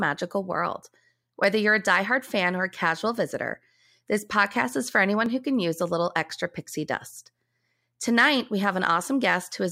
magical world. Whether you're a diehard fan or a casual visitor, this podcast is for anyone who can use a little extra pixie dust. Tonight, we have an awesome guest who is